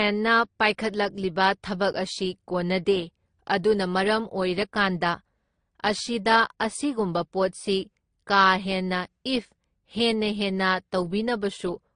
ꯄꯥꯏꯈꯠꯂꯛꯂꯤꯕ ꯊꯕꯛ ꯑꯁꯤ ꯀꯣꯟꯅꯗꯦ, ꯑꯗꯨꯅ ꯃꯔꯝ ꯑꯣꯏꯔꯀꯥꯟꯗ ꯑꯁꯤꯗ ꯑꯁꯤꯒꯨꯝꯕ ꯄꯣꯠꯁꯤ ꯀꯥ ꯍꯦꯟꯅ ꯏꯐ ꯍꯦꯟꯅ ꯍꯦꯟꯅ ꯇꯧꯕꯤꯅꯕꯁꯨ